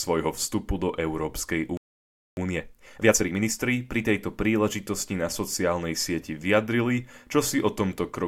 svojho vstupu do Európskej únie. Viacerí ministri pri tejto príležitosti na sociálnej sieti vyjadrili, čo si o tomto